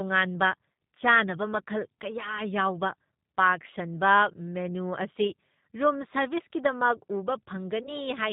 ꯇꯣꯉꯥꯟꯕ ꯆꯥꯅꯕ ꯃꯈꯜ ꯀꯌꯥ ꯌꯥꯎꯕ ꯄꯥꯛ ꯁꯟꯕ ꯃꯦꯅꯨ ꯑꯁꯤ ꯔꯨꯝ ꯁꯔꯕꯤꯁꯀꯤꯗꯃꯛ ꯎꯕ ꯐꯪꯒꯅꯤ